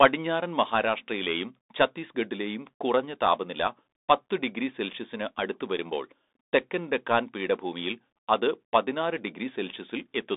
പടിഞ്ഞാറൻ മഹാരാഷ്ട്രയിലെയും ഛത്തീസ്ഗഢിലെയും കുറഞ്ഞ താപനില പത്ത്‌ ഡിഗ്രി സെൽഷ്യസിന് അടുത്തുവരുമ്പോള്‍ തെക്കൻ ഡെക്കാൻ പീഠഭൂമിയിൽ അത് പതിനാറ്‌ ഡിഗ്രി സെൽഷ്യസിൽ എത്തുന്നു.